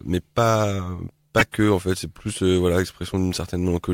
mais pas, pas que en fait, c'est plus l'expression euh, voilà expression d'une certaine mélancolie,